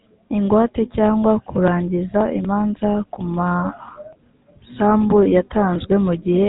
ingwate cyangwa kurangiza imanza ku masambu yatanzwe mu gihe